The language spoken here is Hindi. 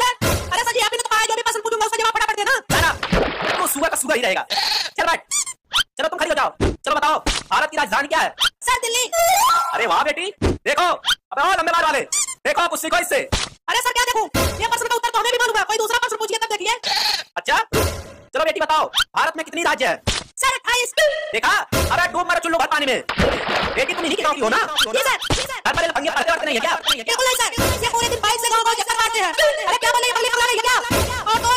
है अरे सर ये अभी तो कहा जो भी प्रश्न पूछूंगा उसका जवाब फटाफट देना ना तो सुगा का सुगा ही रहेगा चल बैठ चलो तुम खड़े हो जाओ चलो बताओ भारत की राजधानी क्या है सर दिल्ली अरे वाह बेटी देखो अबे और लंबे बाल वाले देखो आप उससे को इससे अरे सर क्या देखूं ये प्रश्न सही बताओ भारत में कितनी राज्य है सर अट्ठाईस देखा अबे डूब मरा चुल्लो भर पानी में बेटी तुम इन्हीं की गाँव की हो ना जी सर घर पर पंगे पढ़ते पढ़ते नहीं है क्या बिल्कुल नहीं सर ये पूरे दिन बाइक से गाँव गाँव चक्कर काटते हैं अरे क्या बोले पगली पगला नहीं है क्या और तो